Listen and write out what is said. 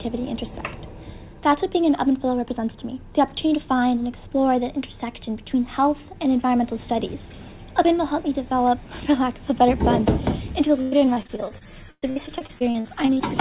creativity intersect. That's what being an Ubben represents to me the opportunity to find and explore the intersection between health and environmental studies. Ubben will help me develop, for lack of a better pun, into a leader in my field with the research experience I need to become